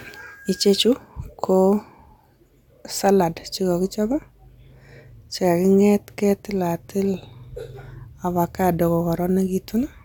Ichechu ko salad chekokichob i chekaking'eet ketilatil abakato kokoronekitun